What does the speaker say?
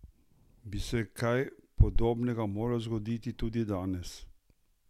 Bi se kaj podobnega moralo zgoditi tudi danes?